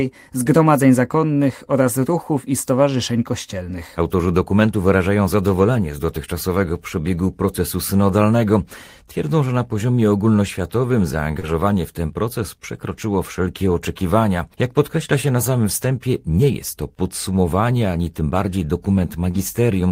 zgromadzeń zakonnych oraz ruchów i stowarzyszeń kościelnych. Autorzy dokumentu wyrażają zadowolenie z dotychczasowego przebiegu procesu synodalnego. Twierdzą, że na poziomie ogólnoświatowym zaangażowanie w ten proces przekroczyło wszelkie oczekiwania badania. Jak podkreśla się na samym wstępie, nie jest to podsumowanie ani tym bardziej dokument magisterium.